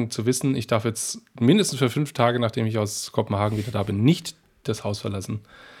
zu wissen, ich darf jetzt mindestens für fünf Tage, nachdem ich aus Kopenhagen wieder da bin, nicht das Haus verlassen.